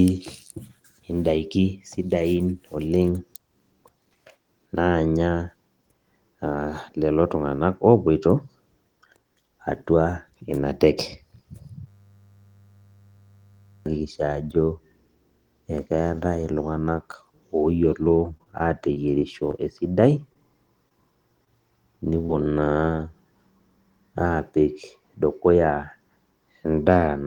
idaiki sidain oleng naanya naa lelo tung'anak opoito, atua ina teke. aakikisha ajo ekeetae iltung'anak oyiolo ateyierisho esidai, nepuo naa apik dukuya endaa